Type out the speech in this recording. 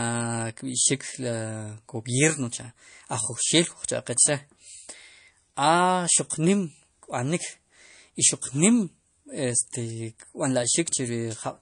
akb'i'xik la gobierno cha' ajowxeel kujcha' qe che aa xuq nim kb'anik i xuq nim kb'anla'xik chu ri jab'taq